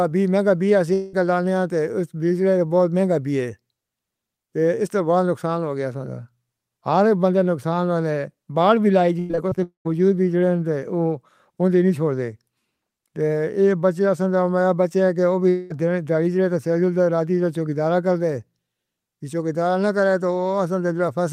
وی مہنگا گیا۔ لانے تے بی جے پی بہت مہنگا ہے۔ اِسدے توں وڈا نقصان ہو گیا سی۔ ہر بندے نقصان ہون توں سیلاب وی لیائی گئی۔ اُسدے باوجود وی اوہناں نے اوہناں نوں نئیں چھڈدے۔ تو ایہ بچہ بچہ دے دناں توں راتی رات چوکیداری کر دے نیں۔ چوکیداری کرن توں اصل وچ